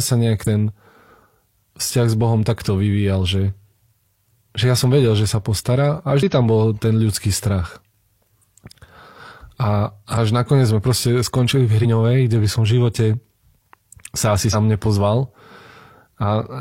sa nejak ten vzťah s Bohom takto vyvíjal, že, že ja som vedel, že sa postará a vždy tam bol ten ľudský strach. A až nakoniec sme proste skončili v Hriňovej, kde by som v živote sa asi sám nepozval. A,